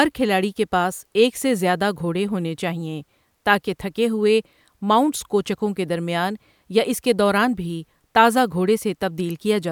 ہر کھلاڑی کے پاس ایک سے زیادہ گھوڑے ہونے چاہئیں، تاکہ تھکے ہوئے ماونٹس کو چکوں کے درمیان یا اس کے دوران بھی تازہ گھوڑے سے تبدیل کیا جا